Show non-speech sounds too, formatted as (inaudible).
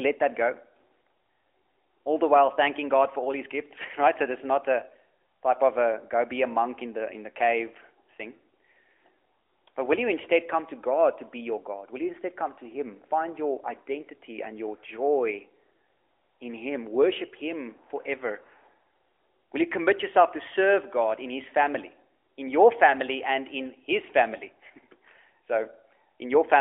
let that go? All the while thanking God for all his gifts, (laughs) right? So this is not a type of a go be a monk in the, in the cave thing. But will you instead come to God to be your God? Will you instead come to Him? Find your identity and your joy in Him. Worship Him forever. Will you commit yourself to serve God in His family, in your family and in His family? (laughs) so, in your family